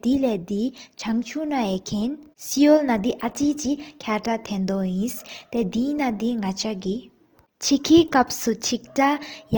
ཐེ་སྡེ་ལ་དི་ཆང་ཆུ་ན་ཡེ་ཁེན་དི། སུའོད་ན་དི་ཨ་ཅིག་ཅིག་ཁ་ཏ་ཐེན་དོ་ཨིན། ཐེ་སྡེ་ན་དི་ན་གྱ་གི་ཆེ་དཀར་སོ།